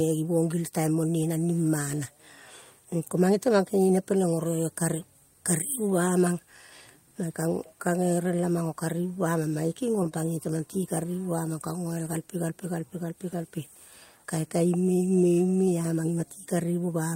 givong gil taim mone nang ni mana. ko mange temang kengene oroe kari. Karivu bamang, manga kango, kange relamango karivu bamang mae kingong pangoi temang ti karivu bamang ka ngoal galpe, gaple, galpe, galpe, galpe. Kaikai ime, ime, ime amang ti karivu bamang.